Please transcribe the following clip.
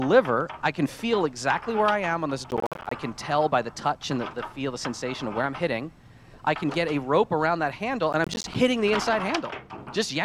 deliver, I can feel exactly where I am on this door. I can tell by the touch and the, the feel, the sensation of where I'm hitting. I can get a rope around that handle, and I'm just hitting the inside handle, just